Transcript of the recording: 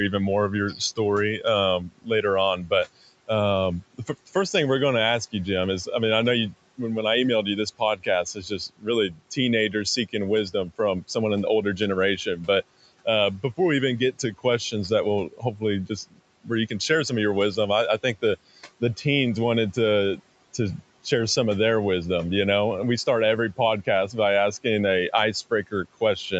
even more of your story um, later on. But um, the f- first thing we're going to ask you, Jim, is I mean, I know you, when, when I emailed you this podcast, it's just really teenagers seeking wisdom from someone in the older generation. But uh, before we even get to questions that will hopefully just where you can share some of your wisdom, I, I think the, the teens wanted to, to share some of their wisdom, you know? And we start every podcast by asking a icebreaker question